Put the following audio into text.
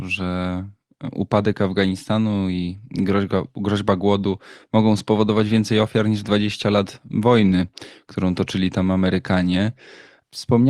że upadek Afganistanu i groźba, groźba, głodu mogą spowodować więcej ofiar niż 20 lat wojny, którą toczyli tam Amerykanie. Wspomniałeś